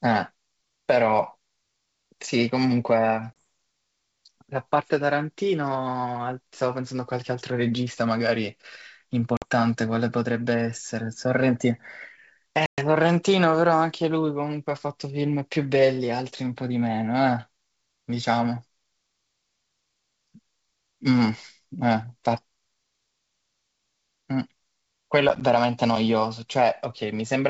eh, però sì, comunque... E A parte Tarantino, al- stavo pensando a qualche altro regista magari importante, quale potrebbe essere Sorrentino. Eh, Sorrentino però anche lui comunque ha fatto film più belli, altri un po' di meno, eh, diciamo. Mm, eh, par- mm. Quello è veramente noioso, cioè, ok, mi sembrava